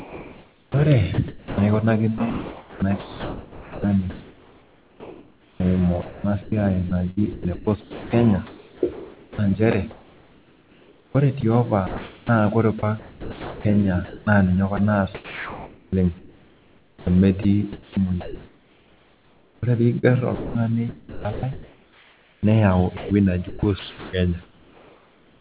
Ore enaikunakini tanaisum oltungani eimu enasiai najiene posta kenya na nchere ore tiopa ore apa posta kenya na ninye apa naasisho oleng metii simui ore piger oltungani embalai neyau ewueji naji posta kenya